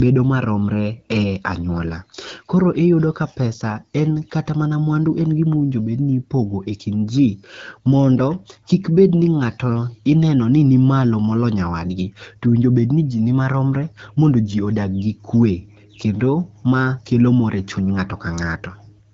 bedo maromre e anyuola. Koro iyudo ka pesa en kata mana mwandu en gimowinjo bedni ipogo e kind ji. Mondo, kik bedni ni ng'ato ineno ni nimalo molo nyawadgi. Towinjobed ni ji ni maromre mondo ji odag gi kwe, kendo ma kelo mor e chuny ng'ato ka ng'ato.